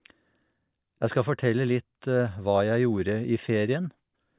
Jeg skal fortelle litt hva jeg gjorde i ferien,